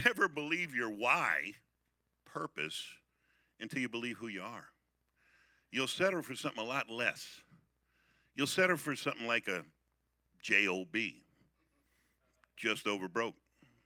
never believe your why, purpose, until you believe who you are. You'll settle for something a lot less. You'll settle for something like a JOB, just over broke,